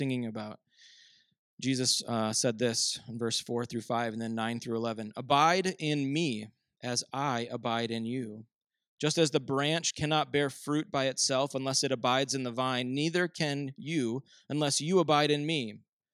singing about. Jesus uh, said this in verse 4 through 5 and then 9 through 11 Abide in me as I abide in you. Just as the branch cannot bear fruit by itself unless it abides in the vine, neither can you unless you abide in me.